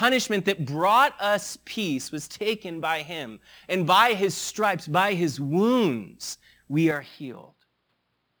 punishment that brought us peace was taken by him. And by his stripes, by his wounds, we are healed.